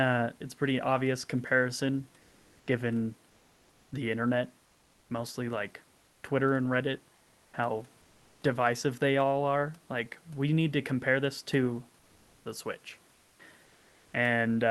uh, it's pretty obvious comparison, given the internet, mostly like Twitter and Reddit, how divisive they all are. Like we need to compare this to the Switch, and